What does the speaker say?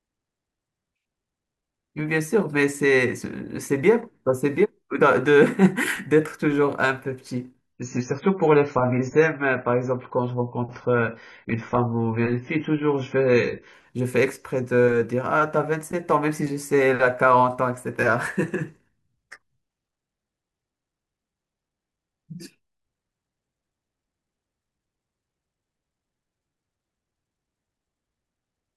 Oui, bien sûr, mais c'est, c'est c'est bien, c'est bien de, de- d'être toujours un peu petit. C'est surtout pour les femmes. Ils aiment, euh, par exemple, quand je rencontre euh, une femme ou bien une fille, toujours je fais, je fais exprès de dire, Ah, t'as 27 ans, même si je sais, la 40 ans, etc.